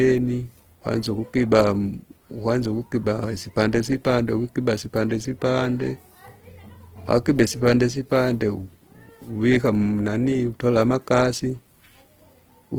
kwanza ukukibam ukuanza ukukiba isipande sipande wikiba sipande sipande wakiba isipande sipande uwika mu nani utola amakasi,